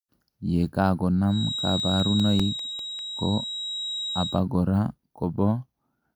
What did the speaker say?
yekakonam kaborunoik, ko abakora kobo